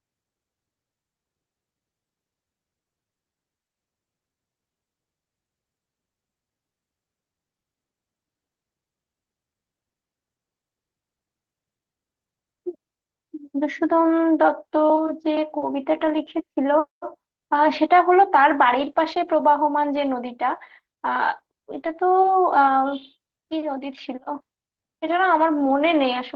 মধুসূদন দত্ত যে কবিতাটা লিখেছিল আহ, সেটা হলো তার বাড়ির পাশে প্রবাহমান যে নদীটা আহ এটা তো আহ কি নদী ছিল এটা না আমার মনে নেই আসলে